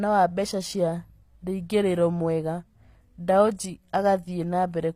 wa mbeca cia rĩingĩrĩro mwega, " Ndaoji agathiĩ nambere